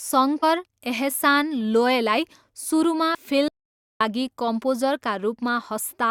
शङ्कर, एहसान, लोयलाई सुरुमा फिल्मका लागि कम्पोजरका रूपमा